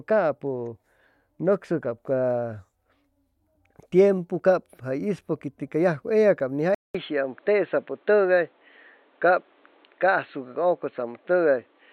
capu nucsu capu tiempu cab jat istposuqui ella cab jay ispuqui tesa putugay cab cashucu ca ucutsamu tugay